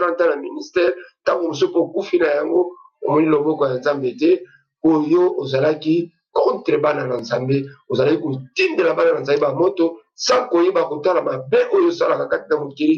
30 na ministère ntango mosusu mpo okufi na yango omoni loboko ya nzambe te oyo ozalaki contre bana na nzambe ozalaki kotindela bana na nzambe bamoto sa koyeba kotala mabe oyo osalaka kati na mokili